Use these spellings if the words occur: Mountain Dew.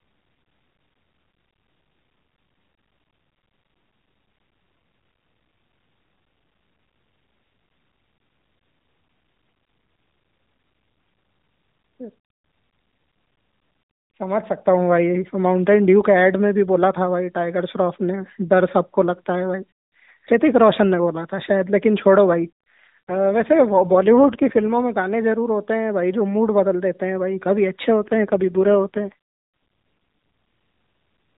समझ सकता हूँ भाई माउंटेन ड्यू के एड में भी बोला था भाई टाइगर श्रॉफ ने डर सबको लगता है भाई ऋतिक रोशन ने बोला था शायद लेकिन छोड़ो भाई अ, वैसे बॉ- बॉलीवुड की फिल्मों में गाने जरूर होते हैं भाई जो मूड बदल देते हैं भाई कभी अच्छे होते हैं कभी बुरे होते हैं